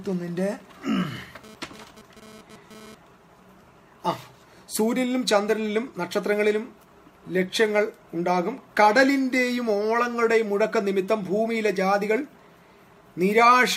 ഇരുപത്തൊന്നിൻ്റെ ആ സൂര്യനിലും ചന്ദ്രനിലും നക്ഷത്രങ്ങളിലും ലക്ഷ്യങ്ങൾ ഉണ്ടാകും കടലിൻ്റെയും ഓളങ്ങളുടെയും മുഴക്ക നിമിത്തം ഭൂമിയിലെ ജാതികൾ